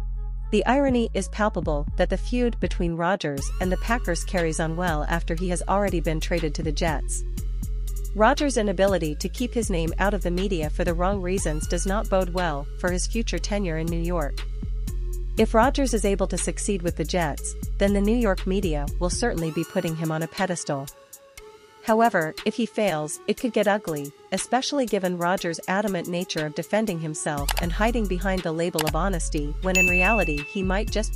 The irony is palpable that the feud between Rodgers and the Packers carries on well after he has already been traded to the Jets. Rodgers' inability to keep his name out of the media for the wrong reasons does not bode well for his future tenure in New York. If Rodgers is able to succeed with the Jets, then the New York media will certainly be putting him on a pedestal. However, if he fails, it could get ugly, especially given Rodgers' adamant nature of defending himself and hiding behind the label of honesty when in reality he might just